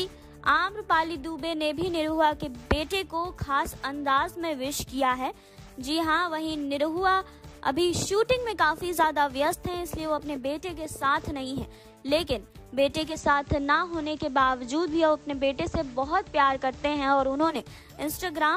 आम्रपाली दुबे ने भी निरहुआ के बेटे को खास अंदाज में विश किया है जी हाँ वहीं निरहुआ अभी शूटिंग में काफ़ी ज़्यादा व्यस्त हैं इसलिए वो अपने बेटे के साथ नहीं है लेकिन बेटे के साथ ना होने के बावजूद भी वो अपने बेटे से बहुत प्यार करते हैं और उन्होंने इंस्टाग्राम